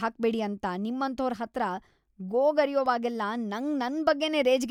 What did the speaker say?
ಹಾಕ್ಬೇಡಿ ಅಂತ ನಿಮ್ಮಂಥೋರ್‌ ಹತ್ರ ಗೋಗರ್ಯುವಾಗೆಲ್ಲ ನಂಗ್‌ ನನ್‌ ಬಗ್ಗೆನೇ ರೇಜಿಗೆ